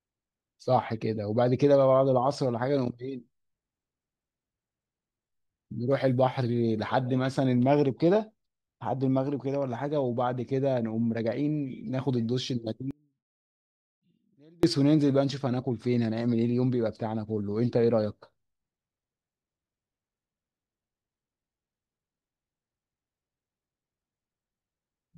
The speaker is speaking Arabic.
صح كده وبعد كده بقى بعد العصر ولا حاجه نقوم ايه نروح البحر لحد مثلا المغرب كده لحد المغرب كده ولا حاجه وبعد كده نقوم راجعين ناخد الدش المتين نلبس وننزل بقى نشوف هناكل فين هنعمل ايه اليوم بيبقى بتاعنا كله انت ايه رايك